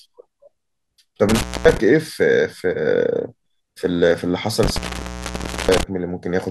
طب ايه في في في ال- في اللي حصل مين اللي ممكن ياخد